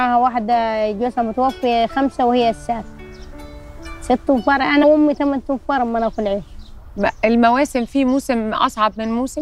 معاها واحدة جوزها متوفي خمسة وهي السادسة ست وفار انا وامي ثمان وفار ما انا في العيش المواسم في موسم اصعب من موسم